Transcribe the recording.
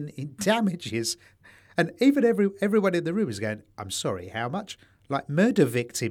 in damages. And even every everyone in the room is going, I'm sorry, how much? Like murder victims